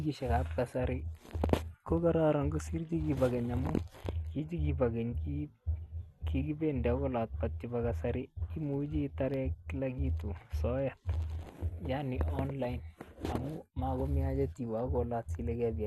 Benkisiekab kasari kokararan kosiir chikibo keny amun chikibo keny kikibendi akoi olot lakini chebo kasari imuchi itare kila kitu soet yaani online amun makomi haja tiwe akoi olot sile kapiyai